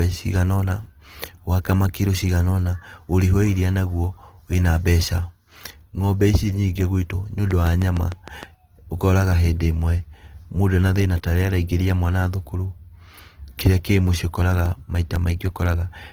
cigana ũna, wakama kiro cigana ũna, ũrĩmi wa iria naguo wĩna mbeca. Ng'ombe ici nyingĩ gwitũ nĩũndũ wa nyama, ũkoraga hĩndĩ ĩmwe mũndũ ena thĩna, ta rĩrĩa araingĩria mwana thukuru, kĩrĩa kĩ mũciĩ ũkoraga, maita maingĩ ũkoraga